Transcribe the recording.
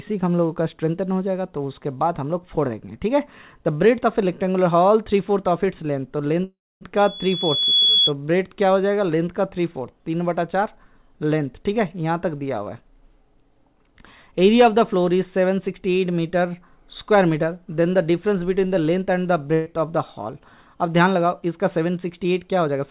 basic हम लोगों का स्ट्रेंथन हो जाएगा तो उसके बाद हम लोग फोड़ देंगे ठीक है the breadth of a rectangular hall three fourth of its length तो लेंथ का थ्री फोर्थ तो ब्रेथ क्या हो जाएगा लेंथ का थ्री फोर्थ तीन बटा चार लेंथ ठीक है यहाँ तक दिया हुआ है area of the floor is seven sixty eight metre square metre then the difference between the length and the breadth of the hall अब ध्यान लगाओ इसका 768 क्या हो जाएगा